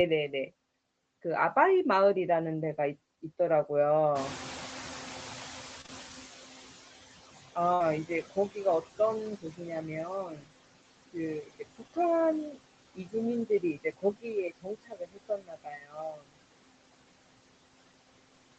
네네네 그 아바이 마을이라는 데가 있, 있더라고요. 아 이제 거기가 어떤 곳이냐면 그 이제 북한 이주민들이 이제 거기에 정착을 했었나 봐요.